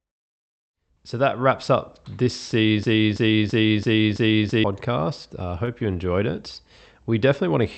So that wraps up this season podcast. I uh, hope you enjoyed it. We definitely want to